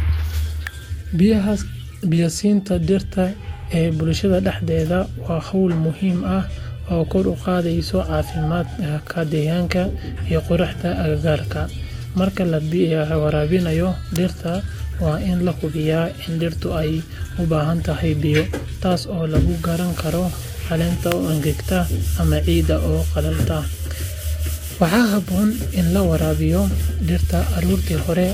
Biyaha siinta dhirta ee bulshada dhexdeeda waa hawl muhiim ah oo kor u qaadaysa caafimaadka deegaanka iyo quruxda agagaarka. Marka la bilaabayo waraabinta dhirta, waa in la hubiyaa in dhirtu ay u baahan tahay biyo, taas oo lagu garan karo caleenta oo engegan ama ciidda oo qalalan. Waxaa habboon in la waraabiyo dhirta aroortii hore